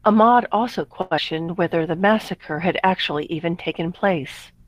Ahmad also questioned whether the massacre had actually even taken place.